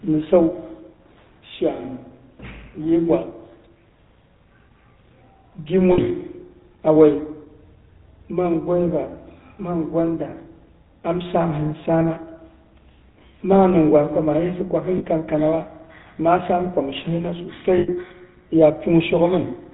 ni sau, shaam, yibwa, gi mui awuei, mang gwaiva, mang gwanda. Am saamhin sama. Mang nimgwa ko maa yisa ko hin kankana wa, maa sa'amko mi shi. Hina swai ya pungshokghamin.